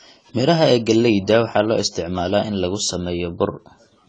Midhaha ee galleyda waxaa loo isticmaalaa in lagu sameeyo bur.